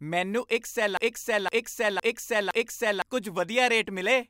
ਮੈਨੂੰ ਇੱਕ ਸੈਲਾਨੀ ਕੁੱਝ ਵਧੀਆ ਰੇਟ ਮਿਲੇ।